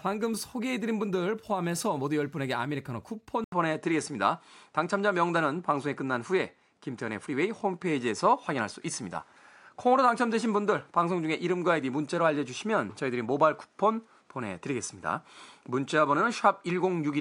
방금 소개해드린 분들 포함해서 모두 10분에게 아메리카노 쿠폰 보내드리겠습니다. 당첨자 명단은 방송이 끝난 후에 김태현의 프리웨이 홈페이지에서 확인할 수 있습니다. 콩으로 당첨되신 분들 방송 중에 이름과 아이디 문자로 알려주시면 저희들이 모바일 쿠폰 보내드리겠습니다. 문자 번호는 샵 1061이고요.